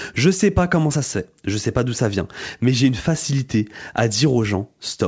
Je sais pas comment ça se fait, je sais pas d'où ça vient, mais j'ai une facilité à dire aux gens stop,